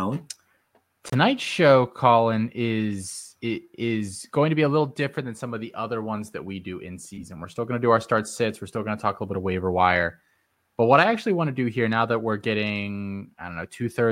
Colin. Tonight's show, Colin, is it is going to be a little different than some of the other ones that we do in season. We're still going to do our start sits. We're still going to talk a little bit of waiver wire. But what I actually want to do here now that we're getting, I don't know, two thirds